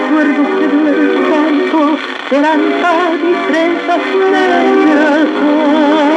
recuerdo que duelen tanto, serán tan discretas